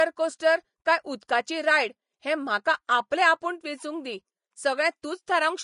rollercoaster काय उदकाची ride हें म्हाका आपलेआपूण वेंचूंक दी, सगळें तूंच थारावंक